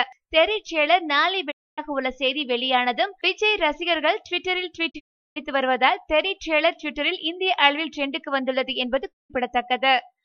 தெரி ட்ரெய்லர் நாளை வெளியாக உள்ள செய்தி வெளியானதும் விஜய் ரசிகர்கள் ட்விட்டரில் ட்வீட்களை தெரிவித்து வருவதால் தெரி ட்ரெய்லர் ட்விட்டரில் இந்திய அளவில் ட்ரெண்டுக்கு வந்துள்ளது என்பது குறிப்பிடத்தக்கது